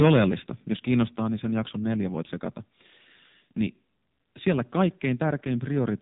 oleellista. Jos kiinnostaa, niin sen jakson neljä voit sekata. Niin siellä kaikkein tärkein